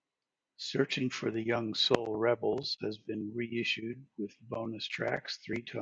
"Searching for the Young Soul Rebels" has been reissued with bonus tracks three